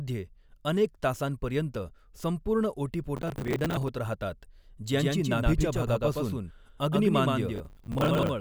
अनेक तासांपर्यंत संपूर्ण ओटीपोटात वेदना होत राहतात ज्यांची नाभीच्या भागापासून, अग्निमांद्य, मळमळ